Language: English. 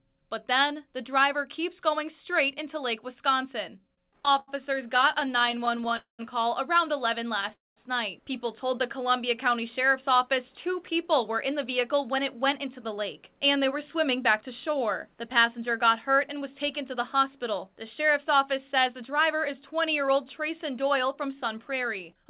But then, the driver keeps going straight into Lake Wisconsin officers got a 911 call around 11 last night. People told the Columbia County Sheriff's Office two people were in the vehicle when it went into the lake, and they were swimming back to shore. The passenger got hurt and was taken to the hospital. The Sheriff's Office says the driver is 20-year-old Trayson Doyle from Sun Prairie.